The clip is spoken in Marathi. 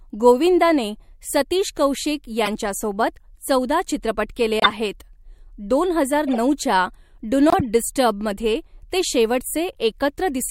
गोविंदाने सतीश कौशिक यांच्यासोबत चौदा चित्रपट केले आहेत, दोन हजार नऊ च्या 'डू नॉट डिस्टर्ब'मध्ये ते शेवटचे एकत्र